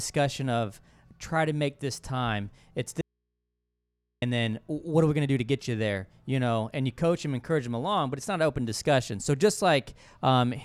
discussion of try to make this time. It's this and then what are we going to do to get you there? You know, and you coach them, encourage them along, but it's not open discussion. So just like um,